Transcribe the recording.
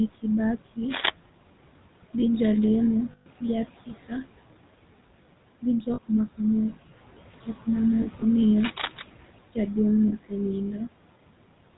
Kibaki gi jalemo, gi apisa gi jok mamoko miyo jaduong' mosenindo